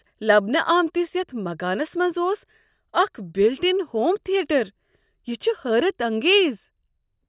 لبنہٕ آمتس یتھ مکانس منٛز اوس اکھ بلٹ ان ہوم تھیٹر۔ یہِ چُھ حیرت انگیز۔ !